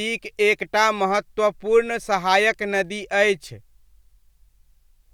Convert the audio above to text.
नदीक एक टा महत्वपूर्ण सहायक नदी अछि।